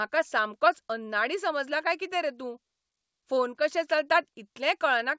म्हाका सामकोच अन्नाडी समजला काय कितें रे तूं? फोन कशे चलतात इतलेंय कळना